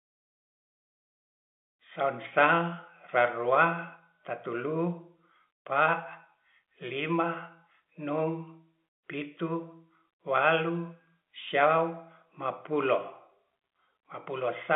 Sansa, rarowa, tatulu, pa, lima, nom, pitu, walu siau, mapulo, mapulo